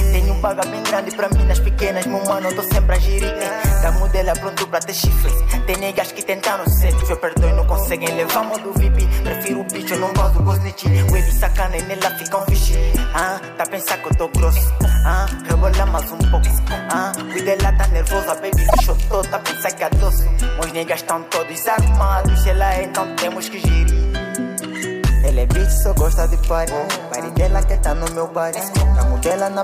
Tenho um baga bem grande pra mim nas pequenas, meu mano, tô sempre a girir. Eh. Da tá modelo é pronto pra ter chifres. Tem negas que tentaram ser, eu perdoe, não conseguem levar modo VIP. Prefiro o bicho, eu não gosto do gosniti. Wave sacana e nela fica um fichi. Ah, tá pensando que eu tô grosso. Ah, rebola mais um pouco. Ah, cuida ela tá nervosa, baby, lixo todo, tá pensando que é doce. Os negas estão todos armados, ela então temos que girir. Ela é bitch, só gosta de party Pare dela que tá no meu body a modela na